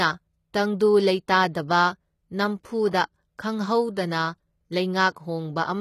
ꯇꯪꯗꯨ ꯂꯩꯇꯥꯗꯕ, ꯅꯝꯐꯨꯗ ꯈꯪꯍꯧꯗꯅ ꯂꯩꯉꯥꯛ ꯍꯣꯡꯕ